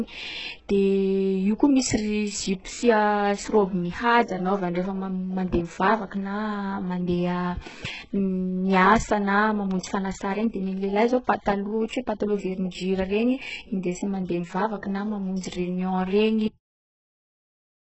De io koa misy ri- zipo sy raoby mihaja anaovany refa ma- mandeha mivavaky na mandeha m- miasa na mamonjy fanasà regny. De nen’ny lelahy zao pataloha ohatry hoe pataloha velondrira regny indesiny mandeha mivavaky na mamonjy reunion regny